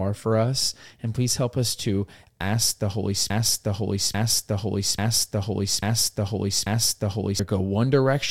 are for us. And please help us to ask the Holy Spirit go one direction